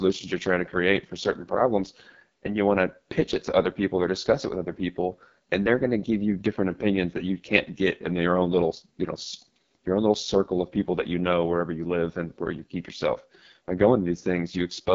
solutions you're trying to create for certain problems and you want to pitch it to other people or discuss it with other people and they're going to give you different opinions that you can't get in your own little you know your own little circle of people that you know wherever you live and where you keep yourself by going to these things, you